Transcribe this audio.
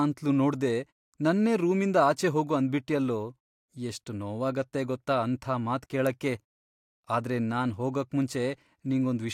ಅಂತ್ಲೂ ನೋಡ್ದೇ ನನ್ನೇ ರೂಮಿಂದ ಆಚೆ ಹೋಗು ಅಂದ್ಬಿಟ್ಯಲ್ಲೋ, ಎಷ್ಟ್ ನೋವಾಗತ್ತೆ ಗೊತ್ತಾ ಅಂಥ ಮಾತ್ ಕೇಳಕ್ಕೆ. ಆದ್ರೆ ನಾನ್ ಹೋಗಕ್ಮುಂಚೆ ನಿಂಗೊಂದ್